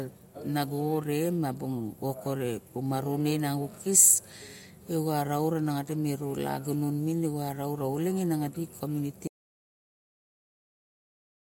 re araut ma ulagunon bu agore rarait uleng e nangadi community